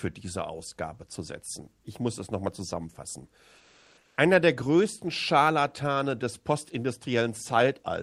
diese Ausgabe zu setzen. Ich muss es nochmal zusammenfassen. Einer der größten Scharlatane des postindustriellen Zeitalters